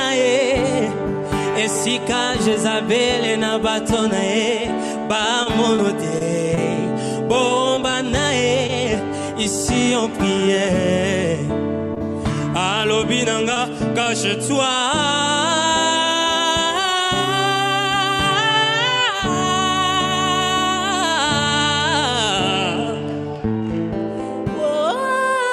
nae, et si jezabele na et na batonae, pas mon bomba oh, nae, ici on priait alobi binanga, cache toi